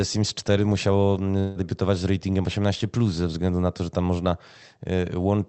The Sims 4 musiało zadebiutować z ratingiem 18+, ze względu na to, że tam można łączyć